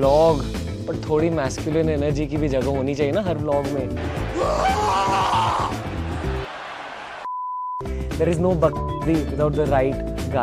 vlog, but थोड़ी masculine energy की भी जगह होनी चाहिए ना हर vlog में There is no bhakti without the right guy